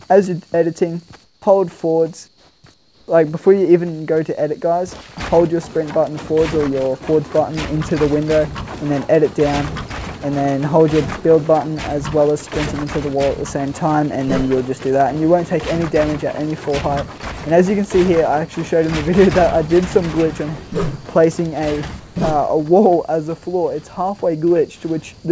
as you're editing, hold forwards, like before you even go to edit guys, hold your sprint button forwards or your forwards button into the window and then edit down and then hold your build button as well as sprinting into the wall at the same time and then you'll just do that and you won't take any damage at any full height and as you can see here I actually showed in the video that I did some glitch on placing a, uh, a wall as a floor it's halfway glitched which